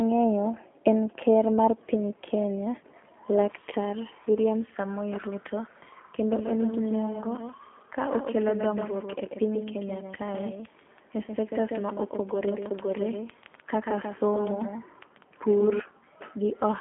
Jomang'eyo en ker mar piny Kenya laktar wiliam Samoei Ruto kendo en gi nengo ka okelo dongruok e piny kenya kae e sectors ma opogore opogore kaka somo, pur gi